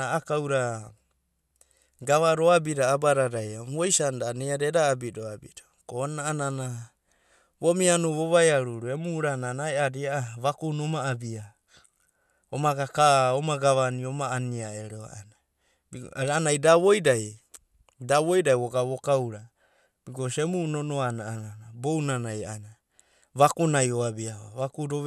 a'a kauda gavada oabida abadadai voisanda a'ana iada eda abido abido ko ona a'anana vomiano vo vaiaruru emu urana a'ana ae'adi a'a vakuna oma abia a'ana omaga ka oma gavana oma ania ero. A'ana ai da voidai, da voidai voga vokauna bikos emu nonoana bounanai a'ana vakunai ova ve'oa. Vakuda